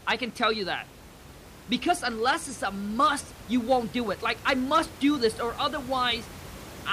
I can tell you that. Because unless it's a must, you won't do it. Like I must do this, or otherwise